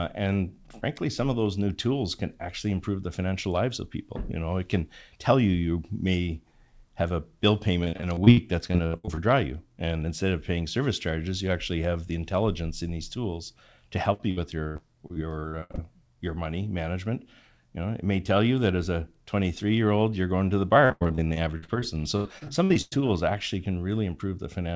and frankly, some of those new tools can actually improve the financial lives of people. You know, it can tell you you may have a bill payment in a week that's going to overdraw you. And instead of paying service charges, you actually have the intelligence in these tools to help you with your your uh, your money management. You know, it may tell you that as a 23 year old, you're going to the bar more than the average person. So some of these tools actually can really improve the financial